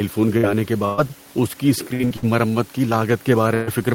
phone گرانے کے بعد اس کی اسکرین کی مرمت کی لاگت کے بارے میں فکر